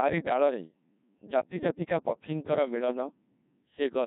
ତା'ରି ଡାଳରେ, ଜାତି ଜାତିକା ପକ୍ଷୀଙ୍କର ମିଳନ, ସିଏ